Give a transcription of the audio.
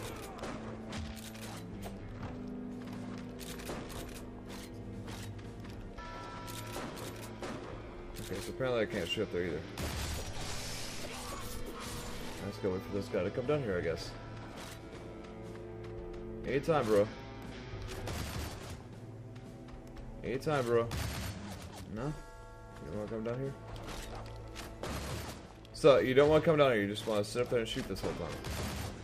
Apparently I can't shoot up there either. Let's go wait for this guy to come down here, I guess. Anytime, bro. Anytime, bro. No? You don't want to come down here? So, you don't want to come down here. You just want to sit up there and shoot this whole time.